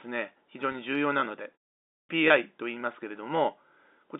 すね、非常に重要なので PPI と言いますけれども、こ